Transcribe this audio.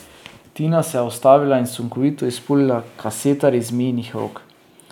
Tina se je ustavila in sunkovito izpulila kasetar iz Mijinih rok.